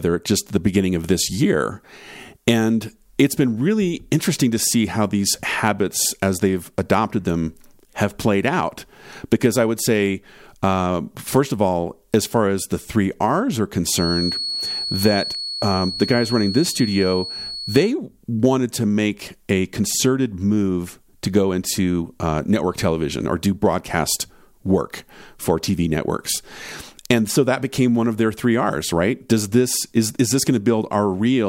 at just the beginning of this year, and it's been really interesting to see how these habits, as they've adopted them, have played out. Because I would say uh, first of all, as far as the three R's are concerned, that um, the guys running this studio, they wanted to make a concerted move to go into uh, network television or do broadcast work for TV networks. And so that became one of their three R's, right? Does this is is this going to build our reel